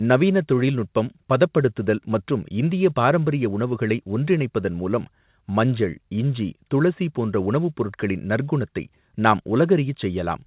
நவீன தொழில்நுட்பம், பதப்படுத்துதல் மற்றும் இந்திய பாரம்பரிய உணவுகளை ஒன்றிணைப்பதன் மூலம், மஞ்சள், இஞ்சி, துளசி போன்ற உணவுப்பொருட்களின் நற்குணத்தை நாம் உலகறியச் செய்யலாம்.